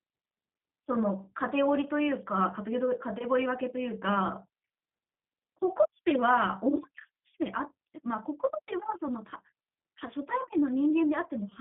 そのカテゴリーというか、カテゴリー、カテゴリー分けというか、ここまでは重い話であって、まあ、ここまではそのた、初対面の人間であっても